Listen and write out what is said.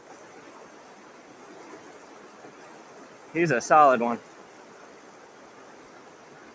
He's a solid one.